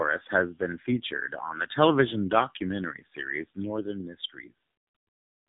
has been featured on the television documentary series "Northern Mysteries".